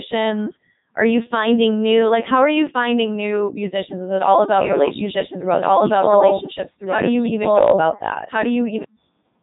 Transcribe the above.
musicians? Are you finding new, like, how are you finding new musicians? Is it all about relationships through other people? How do you even go about that?